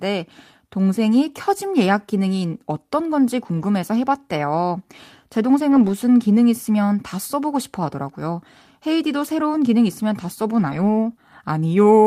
동생이 켜짐 예약 기능이 어떤 건지 궁금해서 해봤대요. 제 동생은 무슨 기능 있으면 다 써보고 싶어 하더라고요. 헤이디도 새로운 기능 있으면 다 써보나요? 아니요.